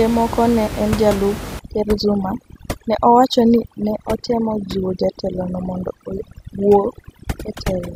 moko ne en jalup ker Zuma, ne owacho ni ne otemo jiwo jatelo no mondo owuog e telo